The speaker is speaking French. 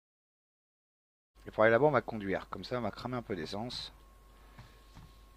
je fais ça. Il hein. Et pour aller là-bas, on va conduire. Comme ça, on va cramer un peu d'essence.